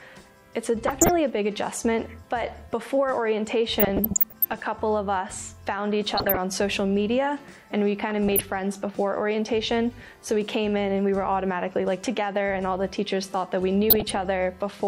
It's a, definitely a big adjustment, but before orientation, a couple of us found each other on social media and we kind of made friends before orientation. So we came in and we were automatically like together and all the teachers thought that we knew each other